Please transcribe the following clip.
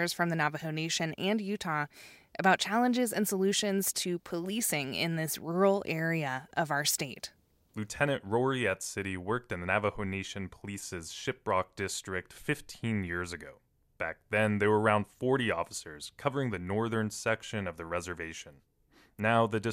from the Navajo Nation and Utah about challenges and solutions to policing in this rural area of our state. Lieutenant Rory City worked in the Navajo Nation Police's Shiprock District 15 years ago. Back then, there were around 40 officers covering the northern section of the reservation. Now, the